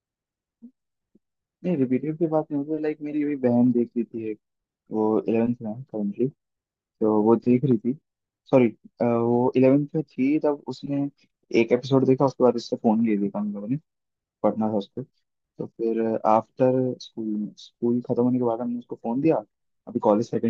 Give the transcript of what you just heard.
नहीं रिपीटेड की बात नहीं होती लाइक मेरी अभी बहन देख रही थी एक वो इलेवेंथ में है currently, तो वो देख रही थी सॉरी वो इलेवेंथ में थी तब उसने एक एपिसोड देखा उसके बाद उससे फोन ले देखा हम लोगों ने पढ़ना था उसको तो फिर आफ्टर स्कूल स्कूल खत्म होने के बाद हमने उसको फोन दिया अभी कॉलेज सेकेंड